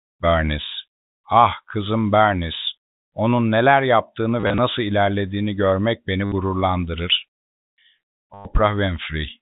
Bernice. Ah kızım Bernice. Onun neler yaptığını ve nasıl ilerlediğini görmek beni gururlandırır. Oprah Winfrey.